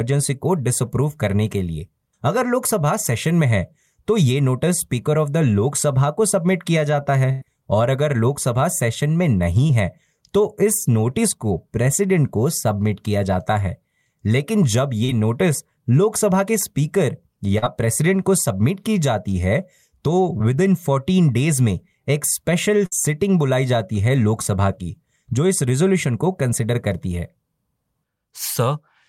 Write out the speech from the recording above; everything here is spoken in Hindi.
इमरजेंसी को डिसअप्रूव करने के लिए अगर लोकसभा सेशन में है तो ये notice speaker of the Lok Sabha को सबमिट किया जाता है और अगर लोकसभा सेशन में नहीं है तो इस नोटिस को प्रेसिडेंट को सबमिट किया जाता है लेकिन जब ये नोटिस लोकसभा के स्पीकर या प्रेसिडेंट को सबमिट की जाती है तो विद इन फोर्टीन डेज में एक स्पेशल सिटिंग बुलाई जाती है लोकसभा की जो इस रेजोल्यूशन को कंसिडर करती है सर